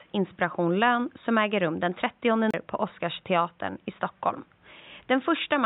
Inspiration Lön, som äger rum den 30 november på Oscarsteatern i Stockholm. Den 1